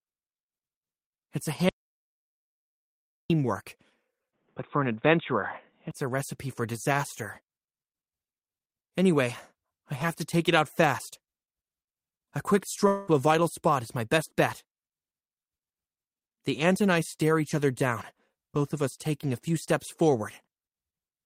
It's a handy teamwork, but for an adventurer, it's a recipe for disaster. Anyway, I have to take it out fast. A quick strike a vital spot is my best bet. The ant and I stare each other down, both of us taking a few steps forward.